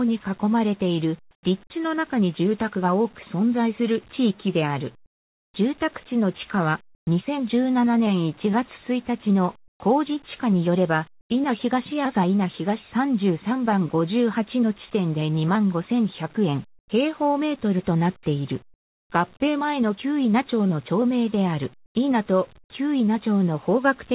に囲まれている、立地の中に住宅が多く存在する地域である。住宅地の地価は、2017年1月1日の工事地価によれば、稲東朝稲東33番58の地点で25,100円、平方メートルとなっている。合併前の旧稲町の町名である、稲と旧稲町の方角